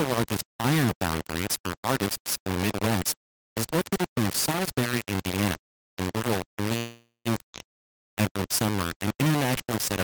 largest iron foundries for artists in the Midwest is located near Solsberry, Indiana, in rural Greene County. Every summer, an international set